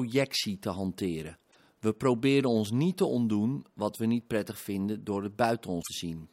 projectie te hanteren. We proberen ons niet te ontdoen wat we niet prettig vinden door het buiten ons te zien.